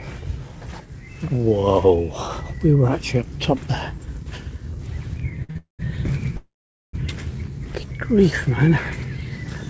Whoa, we were actually up top there. Good grief, man.